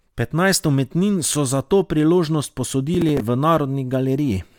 Petnajst umetnin so za to priložnost posodili v Narodni galeriji.